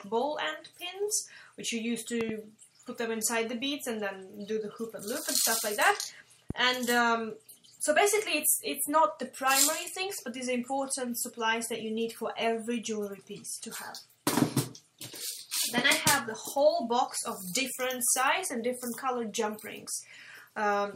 ball end pins, which you use to put them inside the beads and then do the hoop and loop and stuff like that. And um, so basically it's, it's not the primary things, but these important supplies that you need for every jewelry piece to have. Then I have the whole box of different size and different color jump rings. Um,